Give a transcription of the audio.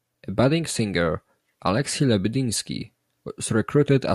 A budding singer, Alexey Lebedinsky, was recruited as